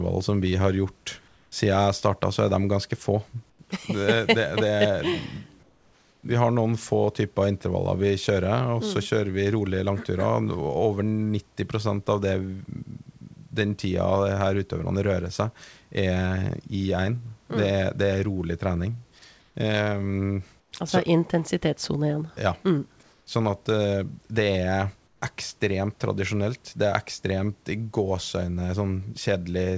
intervall som vi har gjort. Siden jeg starta, så er de ganske få. Det, det, det, vi har noen få typer intervaller vi kjører, og så mm. kjører vi rolig langturer. Over 90 av det den tida her utøverne rører seg, er i én. Mm. Det, det, er rolig trening. Um, altså så, intensitetssone igjen. Ja. Mm. Sånn at uh, det er ekstremt tradisjonelt. Det er ekstremt i gåseøyne sånn kjedelig